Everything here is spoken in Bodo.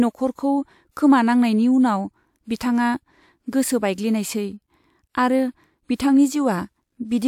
नखरखौ खोमानांनायनि उनाव, बिथाङा गोसो बायग्लिनायसै आरो बिथांनि जिउआ